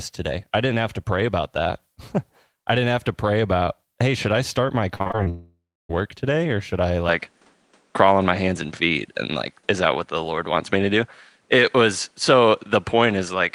today. I didn't have to pray about that. I didn't have to pray about, hey, should I start my car and work today or should I like crawl on my hands and feet and like is that what the Lord wants me to do? It was so the point is like